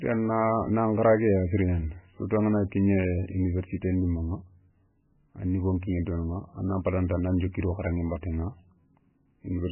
gnani, na nkhara ké a siré gnani surtout angana kigné université ndimaηa a niveau nga kigné dononba a nan patanta a na dioki do kharaηé nbatéηa,